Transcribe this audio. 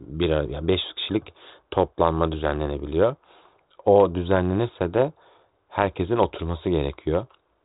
bir ara, yani 500 kişilik toplanma düzenlenebiliyor. O düzenlenirse de herkesin oturması gerekiyor.